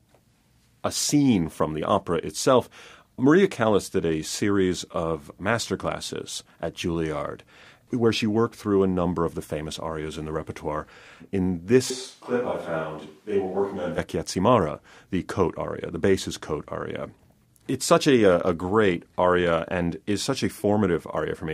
a scene from the opera itself. Maria Callas did a series of master classes at Juilliard where she worked through a number of the famous arias in the repertoire. In this clip I found, they were working on Vecchia Zimarra, the coat aria, the bass's coat aria it's such a, uh, a great aria and is such a formative aria for me.